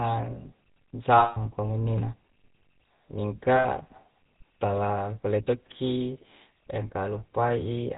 amminahang samang kamunnina. Mingka, talakkulle tokki angkaluppai'i